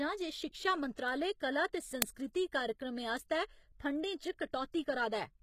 आं जे शिक्षा मंत्रालय कला ते संस्कृति कार्यक्रमें आस्तै फंडें च कटौती करा दा ऐ।